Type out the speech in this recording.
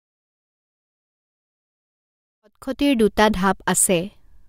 শিৱ লিংগ মন্দিৰলৈ যাবলৈ খটখটীৰ দুটা ঢাপ আছে৷